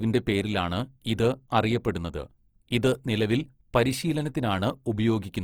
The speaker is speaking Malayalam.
പേരിലാണ് ഇത് അറിയപ്പെടുന്നത്, ഇത് നിലവിൽ പരിശീലനത്തിനാണ് ഉപയോഗിക്കുന്നത്.